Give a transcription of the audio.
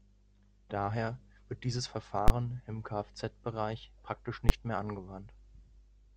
Daher wird dieses Verfahren im Kfz-Bereich praktisch nicht mehr angewandt.